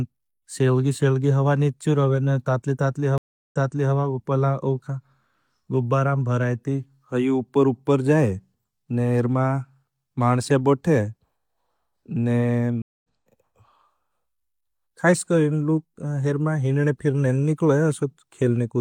एरमा माणस्या बठे, ने खाईस करें लुग, एरमा हिनने फिर नेन निकले, असोथ खेलने